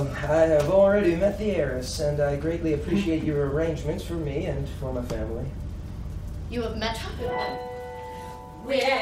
I have already met the heiress, and I greatly appreciate your arrangements for me and for my family. You have met her? We're